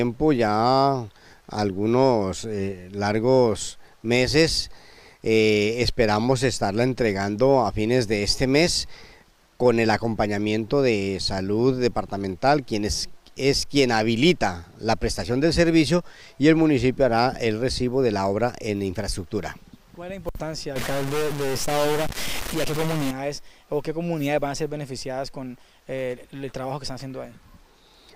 tiempo ya algunos eh, largos meses. Eh, esperamos estarla entregando a fines de este mes con el acompañamiento de salud departamental, quien es, quien habilita la prestación del servicio y el municipio hará el recibo de la obra en infraestructura. ¿Cuál es la importancia, alcalde, de esta obra y a qué comunidades o qué comunidades van a ser beneficiadas con eh, el trabajo que están haciendo ahí?